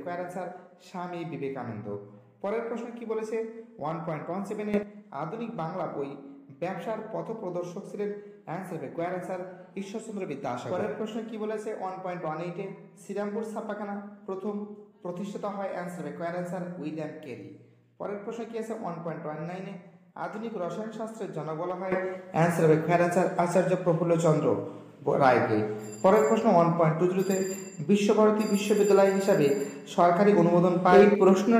কয়ের অ্যান্সার স্বামী বিবেকানন্দ পরের প্রশ্ন কি বলেছে ওয়ান পয়েন্ট ওয়ান সেভেনে আধুনিক বাংলা বই ব্যবসার পথ প্রদর্শক ছিলেন অ্যান্সার হবে কয়ের অ্যান্সার ঈশ্বরচন্দ্র বিদ্যাস পরের প্রশ্ন কি বলেছে ওয়ান পয়েন্ট ওয়ান এইটে শ্রীরামপুর ছাপাখানা প্রথম প্রতিষ্ঠিত হয় অ্যান্সার হবে কয়ের অ্যান্সার উইলিয়াম কেরি পরের প্রশ্ন কি আছে ওয়ান পয়েন্ট ওয়ান নাইনে আধুনিক রসায়ন শাস্ত্রের জনক বলা হয় অ্যান্সার হবে খ্যার অ্যান্সার আচার্য প্রফুল্লচন্দ্র রায়কে পরের প্রশ্ন ওয়ান পয়েন্ট টু জিরোতে বিশ্বভারতী বিশ্ববিদ্যালয় হিসাবে সরকারি অনুমোদন পাই প্রশ্নটা